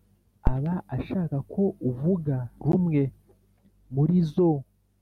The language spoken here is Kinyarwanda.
aba ashaka ko uvuga rumwe muri zo